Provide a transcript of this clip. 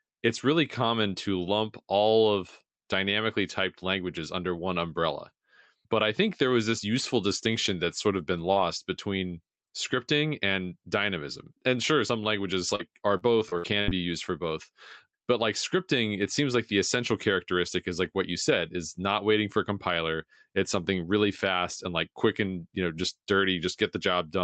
it's really common to lump all of dynamically typed languages under one umbrella. But I think there was this useful distinction that's sort of been lost between scripting and dynamism. And sure, some languages like are both or can be used for both. But like scripting, it seems like the essential characteristic is like what you said is not waiting for a compiler. It's something really fast and like quick and, you know, just dirty, just get the job